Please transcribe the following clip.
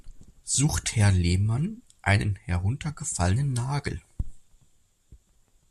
sucht Herr Lehmann einen heruntergefallenen Nagel.